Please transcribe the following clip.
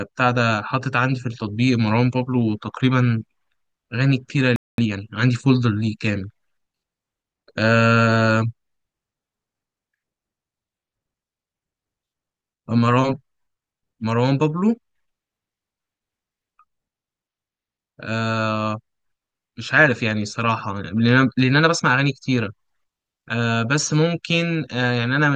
بتاع ده حاطط عندي في التطبيق مروان بابلو تقريبا أغاني كتيرة ليه يعني عندي فولدر ليه كامل آه مروان مروان بابلو آه مش عارف يعني صراحة لأن أنا لأن أنا بسمع أغاني كتيرة آه بس ممكن آه يعني انا من